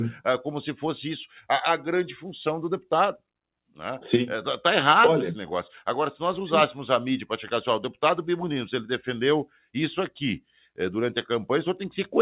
É, como se fosse isso a, a grande função do deputado. Né? É, tá, tá, errado Olha. esse negócio. Agora, se nós usássemos Sim. a mídia para chegar assim, ó, o deputado Bibo Ninos, ele defendeu isso aqui é, durante a campanha, o senhor tem que ser